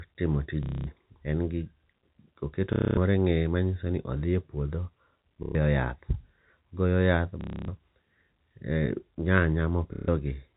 timo tijni. En gi oketo gimoro eng'eye manyiso odhi e puodho goyo yath, ogoyo yath nyanya mopidho gi